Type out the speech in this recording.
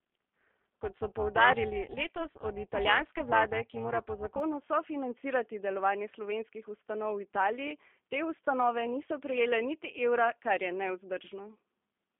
Kot so poudarili, letos od italijanske vlade, ki mora po zakonu sofinancirati delovanje slovenskih ustanov v Italiji, te ustanove niso prejele niti evra, kar je nevzdržno.